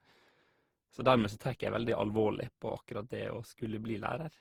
Så dermed så tek jeg veldig alvorlig på akkurat det å skulle bli lærer.